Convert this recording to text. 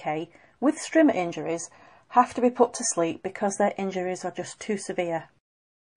UK with strimmer injuries have to be put to sleep because their injuries are just too severe.